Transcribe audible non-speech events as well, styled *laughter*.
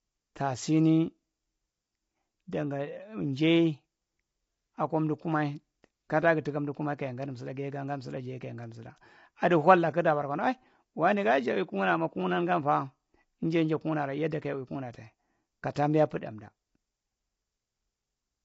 taasini *unintelligible* njae awa endu kuma katiagir tuku emdu kumae kaya ngaadu mduda giye ga ngaadu msuda jaye kaya ngaadum suda adu halla kug ta bara kana waanae gan ja wi kuguna gana ma kuganan ganfaa inja inja kugura yeda kayu wi kugnaata kataambia punamda